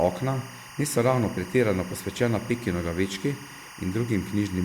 okna niso ravno pretirano posvečena Piki Nogavički in drugim knjižnim